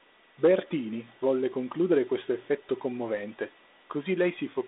Bertini volle concludere questo effetto commovente, così lei si